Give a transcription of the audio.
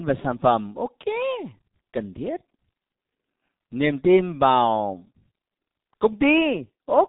và sản phẩm ok, cần thiết niềm tin vào công ty ok